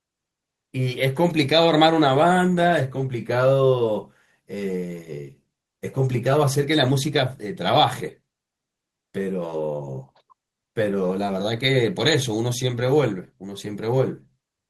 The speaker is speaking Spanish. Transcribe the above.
Y es complicado armar una banda, es complicado... eh, es complicado hacer que la música eh, trabaje, pero, pero la verdad que por eso uno siempre vuelve, uno siempre vuelve.